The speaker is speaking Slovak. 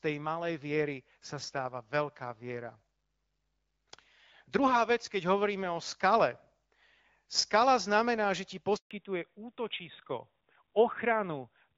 tej malej viery sa stáva veľká viera. Druhá vec, keď hovoríme o skale. Skala znamená, že ti poskytuje útočisko, ochranu,